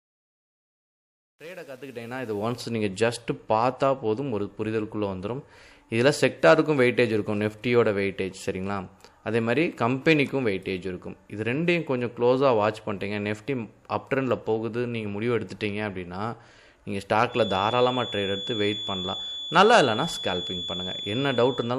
வரைக்கும் தான் கஷ்டம் ட்ரேடை கற்றுக்கிட்டீங்கன்னா இது ஒன்ஸ் நீங்கள் ஜஸ்ட்டு பார்த்தா போதும் ஒரு புரிதலுக்குள்ளே வந்துடும் இதில் செக்டாருக்கும் வெயிட்டேஜ் இருக்கும் நெஃப்டியோட வெயிட்டேஜ் சரிங்களா அதே மாதிரி கம்பெனிக்கும் வெயிட்டேஜ் இருக்கும் இது ரெண்டையும் கொஞ்சம் க்ளோஸாக வாட்ச் பண்ணிட்டீங்க நெஃப்டி அப் ட்ரெண்டில் போகுதுன்னு நீங்கள் முடிவு எடுத்துட்டீங்க அப்படின்னா நீங்கள் ஸ்டாக்கில் தாராளமாக ட்ரேட் எடுத்து வெயிட் பண்ணலாம் நல்லா இல்லைனா ஸ்கேல்பிங் பண்ணுங்கள் என்ன டவுட் இருந்தாலும்